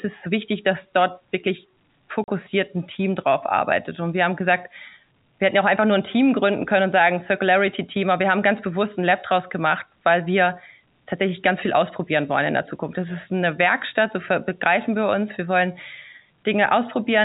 es wichtig, dass dort wirklich fokussiert ein Team drauf arbeitet. Und wir haben gesagt, wir hätten ja auch einfach nur ein Team gründen können und sagen Circularity Team, aber wir haben ganz bewusst ein Lab draus gemacht, weil wir tatsächlich ganz viel ausprobieren wollen in der Zukunft. Das ist eine Werkstatt, so begreifen wir uns. Wir wollen Dinge ausprobieren,